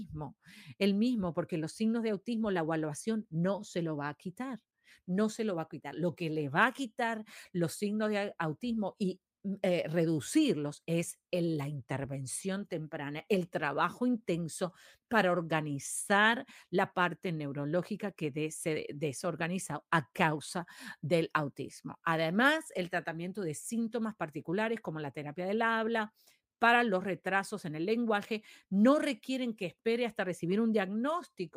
mismo, el mismo, porque los signos de autismo, la evaluación no se lo va a quitar, no se lo va a quitar. Lo que le va a quitar los signos de autismo y eh, reducirlos es en la intervención temprana, el trabajo intenso para organizar la parte neurológica que se desorganiza a causa del autismo. Además, el tratamiento de síntomas particulares como la terapia del habla, para los retrasos en el lenguaje no requieren que espere hasta recibir un diagnóstico